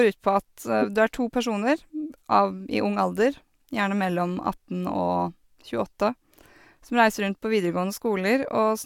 går ut på at du har to personer amb i ung alder, gjerne mellom atten og tjueåtte, som reiser rundt på videregående skoler og